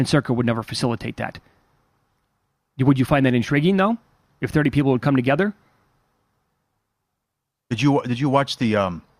And Circa would never facilitate that. Would you find that intriguing, though, if 30 people would come together? Did you did you watch the um,